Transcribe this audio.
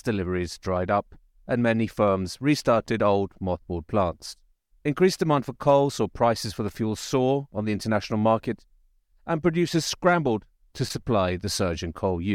deliveries dried up and many firms restarted old mothballed plants. Increased demand for coal saw prices for the fuel soar on the international market, and producers scrambled to supply the surge in coal